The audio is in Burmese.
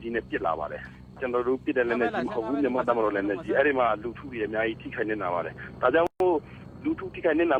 ကြီးနဲ့ပစ်လာပါတယ်ကျွန်တော်တို့ပြည်တယ်လည်းနဲ့ဒီမဟုတ်ဘူးမြန်မာတမတော်လည်းနဲ့ဒီအဲ့ဒီမှာလူထုတွေအများကြီးထိခိုက်နေတာပါတယ်ဒါကြောင့်မို့လူထုထိခိုက်နစ်နာ